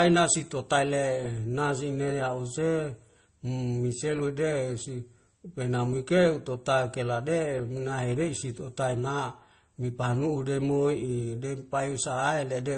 kaina sitotaile nazimne a'huse mue seilude si penaumi ike total kelade nahiresi tu tai ma mi panu'u de moi de payung saya dede